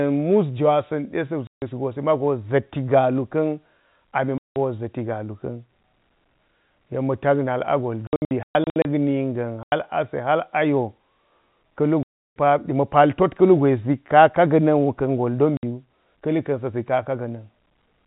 mais jwa-sa̱n de sa̱ zisi lo, simago za̱ta galu ka̱ni a mi mago za̱ta galu ka̱n. Yek ma̱ ta̱k nal a goldonbi hal mik na̱nga̱n – hal ase – hal – ayo ka lu ma pal tet kalu gwe zi kaka ga̱na̱n wu ka̱n goldon biwu. Ka̱li ka̱n sa̱ ʒi kaka ga̱na̱n